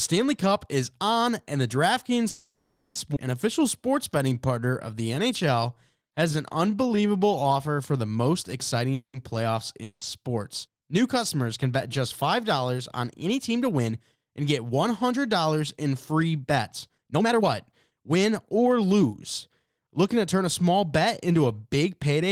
Stanley Cup is on, and the DraftKings an official sports betting partner of the NHL, has an unbelievable offer for the most exciting playoffs sports. New customers can bet just $5 on any team to win and get $100 in free bets, no matter what, win or lose. Looking to turn a small bet into a big payday